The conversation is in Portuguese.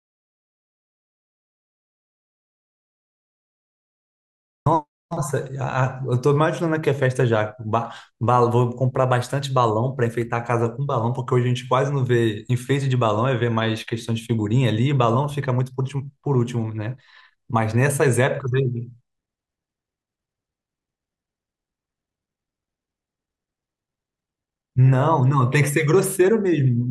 no- nossa, a- a- eu estou imaginando aqui a festa já. Ba, ba- vou comprar bastante balão para enfeitar a casa com balão, porque hoje a gente quase não vê enfeite de balão, é ver mais questão de figurinha ali, e balão fica muito por último, por último, né? Mas nessas épocas, aí. Não, não, tem que ser grosseiro mesmo.